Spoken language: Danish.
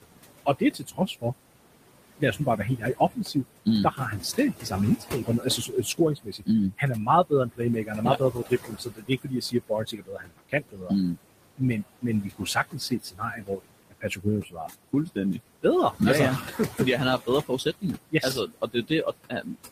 Og det er til trods for, lad os nu bare være helt ærlig, offensivt, mm. der har han slet ikke de samme egenskaber, altså øh, scoringsmæssigt. Mm. Han er meget bedre end playmaker, han er meget ja. bedre på dribling, så det er ikke fordi, jeg siger, at Barnes ikke er bedre, han er markant bedre. Mm. Men, men vi kunne sagtens se et scenarie, hvor Patrick Williams var fuldstændig bedre. Ja, altså. ja. Fordi han har bedre forudsætninger. Yes. Altså, og det er det, og,